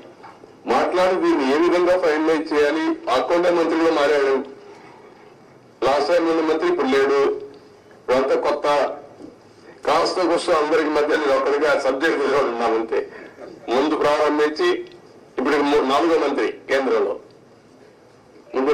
మాట్లాడి దీన్ని ఏ విధంగా ఫైనలైజ్ చేయాలి ఆకుండా మంత్రిగా మారాడు లాస్ట్ టైం ఉన్న మంత్రి ఇప్పుడు లేడు ఇదంతా కొత్త కాస్త కోసం అందరికి మధ్య నేను ఒకరిగా సబ్జెక్ట్ ఉన్నామంతే ముందు ప్రారంభించి ఇప్పుడు నాలుగో మంత్రి కేంద్రంలో ముగ్గురు